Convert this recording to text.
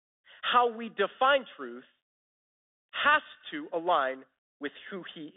How we define truth has to align with who he